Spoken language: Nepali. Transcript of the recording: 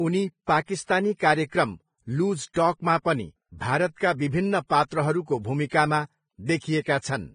उनी पाकिस्तानी कार्यक्रम लुज टकमा पनि भारतका विभिन्न पात्रहरूको भूमिकामा देखिएका छन्।